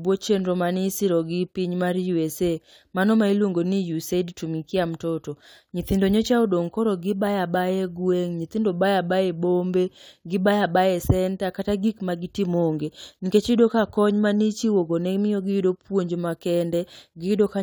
bwo chenro manisiro gi piny mar USA. Mano ma iluongo ni USAID Tumikia Mtoto. Nyithindo nyocha odong' koro gibaya baya e gweng', nyithindo baya baya e bombe. Gibaya baya e senta, kata gik ma gitim onge. Nikech iyudo ka konya manichiwogo ne miyo giyudo puonj makende. Giyudo kanyo